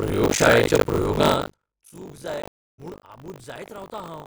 प्रयोगशाळेच्या प्रयोगांत चूक जायत म्हूण आबूज जायत रावतां हांव.